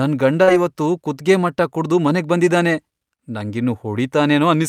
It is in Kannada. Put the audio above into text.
ನನ್ ಗಂಡ ಇವತ್ತು ಕುತ್ಗೆ ಮಟ್ಟ ಕುಡ್ದು ಮನೆಗ್ ಬಂದಿದಾನೆ. ನಂಗಿನ್ನು ಹೊಡಿತಾನೇನೋ